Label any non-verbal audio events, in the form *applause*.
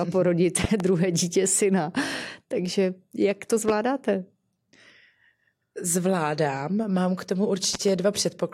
porodit *laughs* druhé dítě syna. Takže jak to zvládáte? Zvládám, mám k tomu určitě dva předpoklady